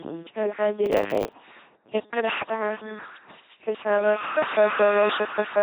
aan caadiga ahayn ee ka dhex dhaca xisaabaadka taasoo meesha ka